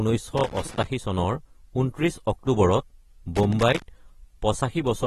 ১৯৮৮ চনৰ ২৯ অক্টোবৰত বোম্বাইত ৮৫ বছৰ